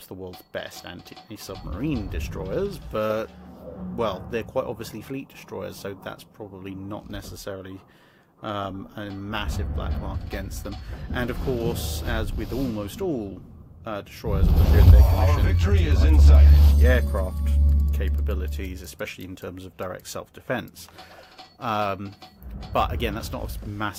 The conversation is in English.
the world's best anti-submarine destroyers, but well, they're quite obviously fleet destroyers, so that's probably not necessarily um, a massive black mark against them. And of course, as with almost all uh, destroyers of the period, their commission. Our victory is in Aircraft capabilities, especially in terms of direct self-defense. Um, but again, that's not a massive